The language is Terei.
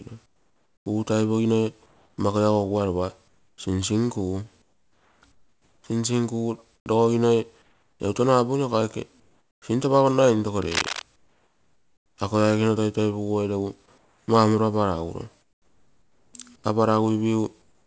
utaipoginoi mako lago oguai lopa sinsinkugu, sinsinkugu rogoginoi egu tono apogino iko aike sinto aponnai intoko rei. Akoi aike nno toitoipuguoi regu nno kuago aparaguro. Aparagui pigu